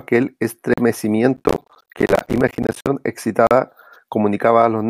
aquel estremecimiento que la imaginación excitada comunicaba a los